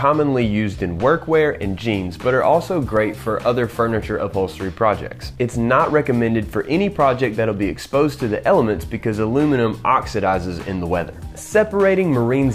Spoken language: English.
commonly used in workwear and jeans, but are also great for other furniture upholstery projects. It's not recommended for any project that'll be exposed to the elements because aluminum oxidizes in the weather. Separating marine